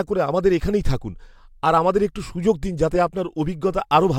করে আমাদের এখানেই থাকুন আর আমাদের একটু সুযোগ দিন যাতে আপনার অভিজ্ঞতা আরও